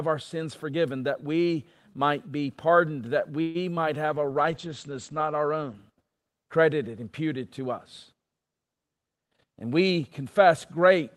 our sins forgiven, that we might be pardoned, that we might have a righteousness not our own credited, imputed to us. And we confess great